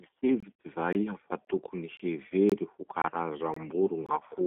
Mihevitsy va iha fa tokony hevery ho karazam-boro gn'akoho?